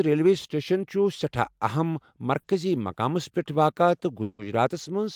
railway station چُھ سہٹھاہ اہم ، مركزی مقامس پیٹھ واقع تہٕ گجراتس منز